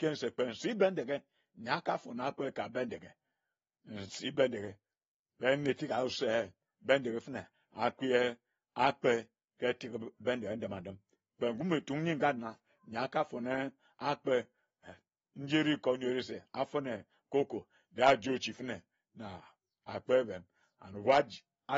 se kpe nsi Bendeghe nyi akafon akpe ka Bendeghe nsi Bendeghe kpe nefin ayuk se Bendeghe fene akiye akpe ka eteke Bendeghe ndima ndim kpe ngum etum nyi ngana nyio akafone akpe nyere kor nyere se aah afone cocoa je ajio ochi fene na kpe bem and ebua aji